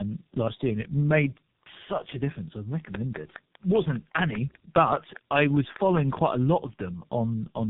one last year, and it made such a difference. I recommend it. Wasn't Annie, but I was following quite a lot of them on on